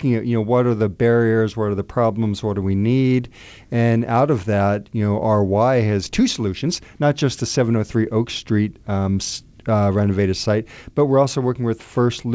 at you know what are the barriers, what are the problems, what do we need, and out of that, you know, RY has two solutions, not just the 703 Oak Street um, uh, renovated site, but we're also working with First